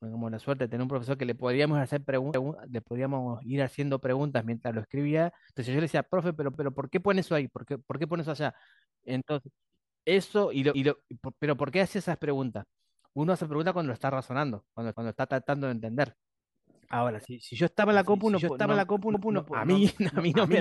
como la suerte de tener un profesor que le podíamos hacer preguntas, le podíamos ir haciendo preguntas mientras lo escribía. Entonces yo le decía, profe, pero ¿por qué pone eso ahí? ¿Por qué, por qué pone eso allá? Entonces, eso, y lo- y por- pero ¿por qué hace esas preguntas? Uno hace preguntas cuando lo está razonando, cuando está tratando de entender. Ahora, si, si yo estaba en la compu, no, po- no, no, a mí, a mí no me daba para